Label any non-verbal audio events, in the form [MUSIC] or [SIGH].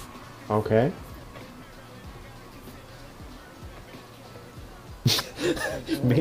Okay. [LAUGHS]